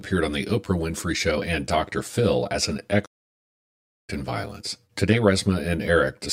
appeared on The Oprah Winfrey Show and Dr. Phil as an expert and violence. Today, Resmaa and Eric